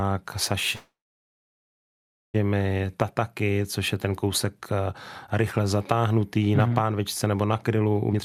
sashimi, tataky, což je ten kousek eh, rychle zatáhnutý mm. na mhm. pánvičce nebo na krylu, uvnitř